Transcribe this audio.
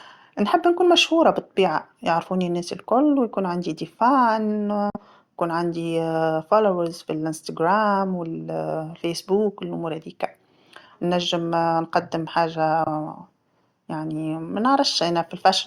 نحب نكون مشهوره بالطبيعه، يعرفوني الناس الكل ويكون عندي معجبين، يكون عندي متابعين في الانستغرام والفايسبوك والأمور هاذيكا، نجم نقدم حاجه يعني ما نعرفش أنا، إحترافية